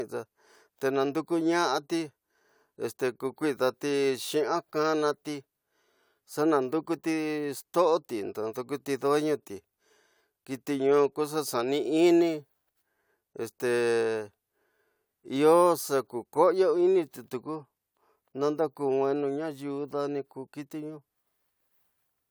kinsa te handekuñasati, te ku kuitati xi’i sa kana ti, xa nandokuti xitooti, ñando ku ñi duenoti, kiti ñu kuxa xanisini este iyo xa kukoyiniti tuku nanda ku nwenu ñayiwi dani tuku kitiñu